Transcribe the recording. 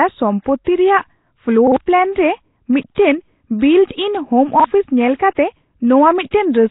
ᱥᱚᱢᱯᱚᱛᱛᱤ ᱨᱮᱭᱟᱜ floor plan ᱨᱮ ᱢᱤᱫᱴᱟᱝ ᱵᱤᱞᱴᱼᱤᱱ ᱦᱳᱢ ᱚᱯᱷᱤᱥ ᱧᱮᱞ ᱠᱟᱛᱮ ᱱᱚᱶᱟ ᱢᱤᱫᱴᱟᱝ